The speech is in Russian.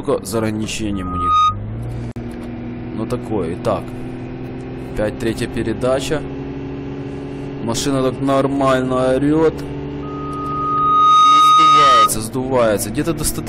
штука за ограничением у них. Ну такое. Итак. 5 третья передача. Машина так нормально орет. Ну, сдувается, сдувается. Где-то до